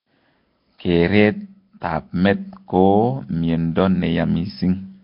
Keeret abmet koo miondo neyaa mising